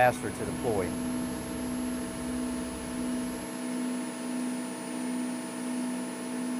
faster to deploy.